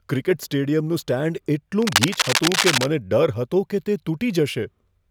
Cricket સ્ટેડિયમનું stand એટલું ગીચ હતું કે મને ડર હતો કે તે તૂટી જશે.